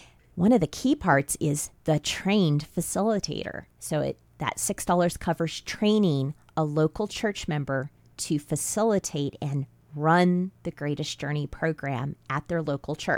One of the key parts is the trained facilitator. So it that $6 covers training a local church member to facilitate and run the Greatest Journey program at their local church.